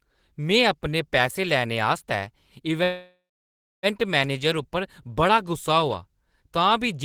में अपने पैसे लैने आस्तै इवेंट मैनेजर उप्पर बड़ा गुस्से होआ, तां बी